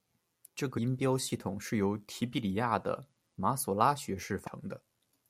这个音标系统是由提比哩亚的马所拉学士发成的。